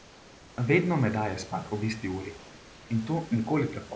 Vedno me daje spat ob isti uri, in to nikoli